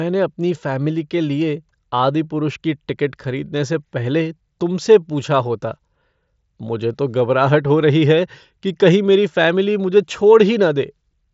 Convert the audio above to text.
मैंने अपनी फ़ैमिली के लिए "आदिपुरुष" की टिकट खरीदने से पहले तुमसे पूछा होता। मुझे तो घबराहट हो रही है कि कहीं मेरी फ़ैमिली मुझे छोड़ ही ना दे,